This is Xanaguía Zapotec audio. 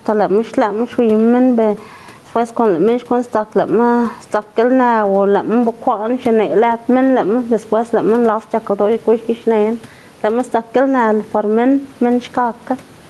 axta lëꞌma xwiyma minn ber después konde lëꞌ minn xkuꞌn sddzak lëꞌma sdzak gilnë o lëꞌma bukwaꞌn xineꞌ lëd minn lëꞌma, después lëꞌma nlas c̲h̲ak ldoꞌ xneꞌ xkuꞌn xki xneꞌná, lëꞌma sdzak gilnë par minn, minn xkakga.